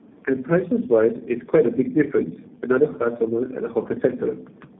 and prices wise it's quite a big difference another customer at a hawker centre